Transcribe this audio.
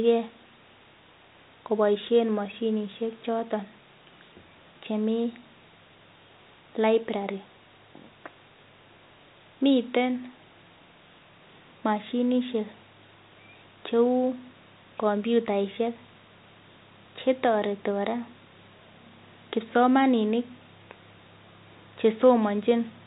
koboisien mashinishek choton chemi library ,miten mashinishek cheu kompyutaisiek chetoreti kora kipsomaninik chesomanjin